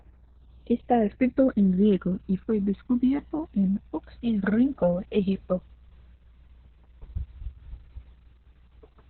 Está escrito en griego, y fue descubierto en Oxirrinco, Egipto.